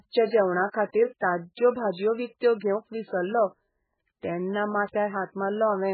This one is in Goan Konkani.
रातच्या जेवणाखातीर ताज्ज्यो भाजयो विकत्यो घेवंक विसरलों तेन्ना माथ्यार हात मारलो हांवें.